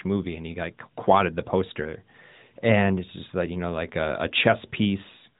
movie, and he like quadded the poster and it's just that you know like a, a chess piece,